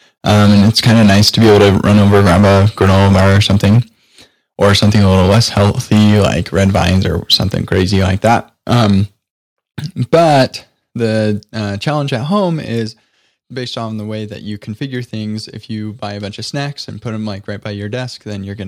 Um, and it's kind of nice to be able to run over, grab a granola bar or something, or something a little less healthy like red vines or something crazy like that. Um, but the uh, challenge at home is based on the way that you configure things, if you buy a bunch of snacks and put them like right by your desk, then you're going